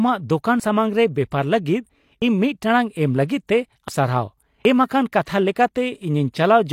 ᱟᱢᱟᱜ ᱫᱚᱠᱟᱱ ᱥᱟᱢᱟᱝ ᱨᱮ ᱵᱮᱯᱟᱨ ᱞᱟᱹᱜᱤᱫ ᱤᱧ ᱢᱤᱫ ᱴᱟᱲᱟᱝ ᱮᱢ ᱞᱟᱹᱜᱤᱫ ᱛᱮ ᱥᱟᱨᱦᱟᱣ ᱾ ᱮᱢ ᱟᱠᱟᱱ ᱠᱟᱛᱷᱟ ᱞᱮᱠᱟᱛᱮ ᱤᱧᱤᱧ ᱪᱟᱞᱟᱣ